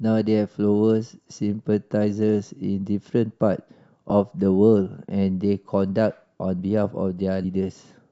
now they have followers sympathisers in different part of the world and they conduct on behalf of their leaders